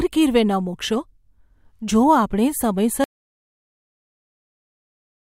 ગીરવે ન મૂકશો. જો આપણે સમયસર